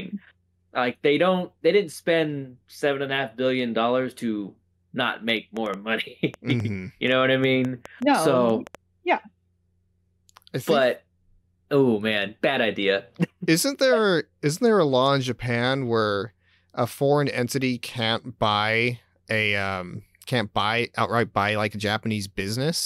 like they don't they didn't spend seven and a half billion dollars to not make more money mm-hmm. you know what i mean no so yeah but oh man bad idea isn't there isn't there a law in Japan where a foreign entity can't buy a um can't buy outright buy like a Japanese business?